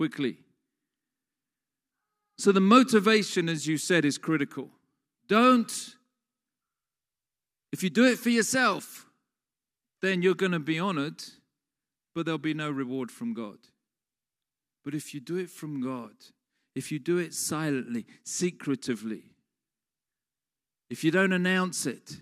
quickly. So the motivation, as you said, is critical. Don't, if you do it for yourself, then you're going to be honored, but there'll be no reward from God. But if you do it from God, if you do it silently, secretively, if you don't announce it,